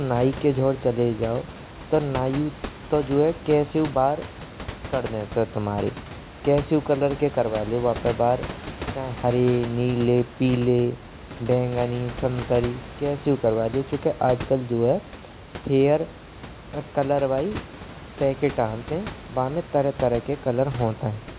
नई के जोर चले जयो, तो नई तो जो है। कैसेऊ बार कर देतुन तुम्हारे कैसीसे कलर के करवैलेयो बा पे बार हरे नीले, बैंगनी, सन्तरी, कैसेऊ करवैलेओ। चुंके आज कल जो है, हेयर कलरबई पैकेट आनतेइयें वांमे तरह तरह के कलर होतायेइन।